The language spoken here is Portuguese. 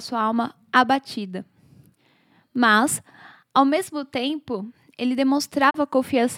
sua alma abatida. Mas, ao mesmo tempo, ele demonstrava confiança